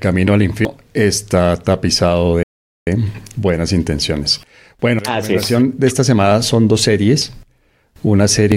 camino al infierno está tapizado de buenas intenciones. Bueno, recomendación de esta semana son dos series. Una serie